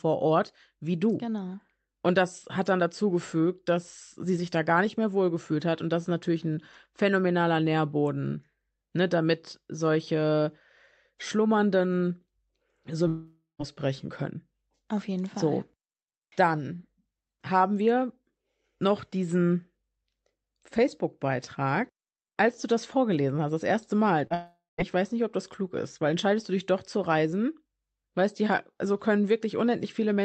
vor Ort, wie du. Genau. Und das hat dann dazu gefügt, dass sie sich da gar nicht mehr wohlgefühlt hat. Und das ist natürlich ein phänomenaler Nährboden, ne, damit solche schlummernden Symptome ausbrechen können. Auf jeden Fall. So. Dann haben wir noch diesen Facebook-Beitrag. Als du das vorgelesen hast, das erste Mal, dachte ich weiß nicht, ob das klug ist, weil entscheidest du dich doch zu reisen Weißt, die also können wirklich unendlich viele